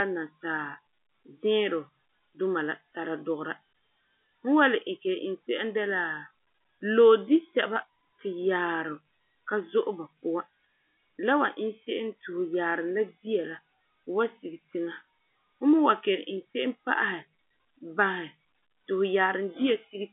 nasaa zɛɛrɔ duma la tara dugera. Hu wan le kelum iŋɛ se'em de la lo'e disɛba ti yaarum ka zo'e ba puan la wan iŋɛ se'em ti fu yaarum la dia la wan sige tiŋa. Fu wan le kelum iŋɛ se'em pa'asɛ basɛ ti fu yaarum dia sige